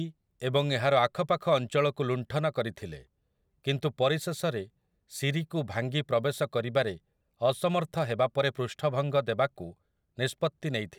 ଏବଂ ଏହାର ଆଖପାଖ ଅଞ୍ଚଳକୁ ଲୁଣ୍ଠନ କରିଥିଲେ, କିନ୍ତୁ ପରିଶେଷରେ ସିରିକୁ ଭାଙ୍ଗି ପ୍ରବେଶ କରିବାରେ ଅସମର୍ଥ ହେବା ପରେ ପୃଷ୍ଠଭଙ୍ଗ ଦେବାକୁ ନିଷ୍ପତ୍ତି ନେଇଥିଲେ